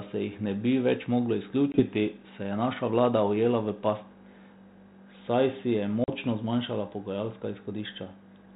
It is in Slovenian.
se jih ne bi več moglo izključiti, se je naša vlada ujela v past, saj si je močno zmanjšala pogajalska izhodišča.